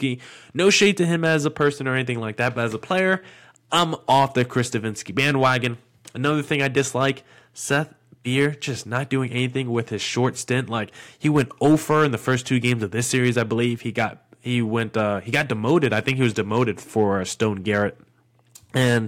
no shade to him as a person or anything like that but as a player. I'm off the Chris Devenski bandwagon. Another thing I dislike, Seth Beer just not doing anything with his short stint. Like he went over in the first two games of this series, I believe. He got he went uh he got demoted. I think he was demoted for Stone Garrett. And